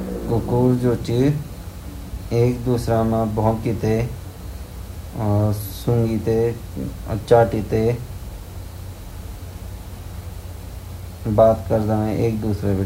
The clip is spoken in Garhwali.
कुत्ता छीन ऊ आपस मा भोक्दा छिन भोकिते उ अपा बल दूसरा ते कुत्ता ते इंसानु ते पहोचनदा अर जब उते हमू से बात कन ता उ हमा शरीर ते टच टच करदा अर हमू ते ना रगड़ रगड़ के हमा शरीर पर चलदा चीन ऊ, अर हमा खुटा चाटाला ता इनके